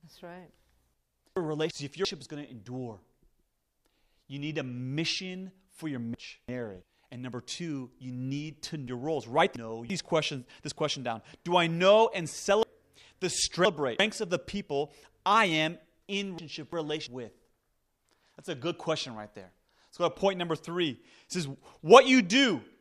That's right. See, if your relationship is going to endure, you need a mission for your marriage. And number two, you need to know your roles. Write these questions, this question down. Do I know and celebrate the strengths of the people I am in relationship with? That's a good question right there. Let's go to point number three. It says, What you do